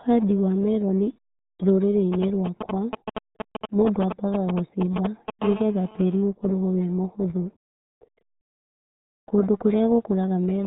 ũhandi wa meroni rũrĩrĩ-inĩ rwakwa, mũndũ ambaga gũcimba, nĩgetha tĩri ũkorwo ũrĩ mũhũthũ. Kũndũ kũrĩa gũkũraga